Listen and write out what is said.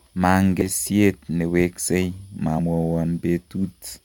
manget besiet ne weksei, mamwowon betut